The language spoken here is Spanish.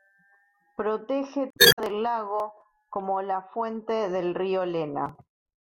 Protege del lago como la fuente del río Lena.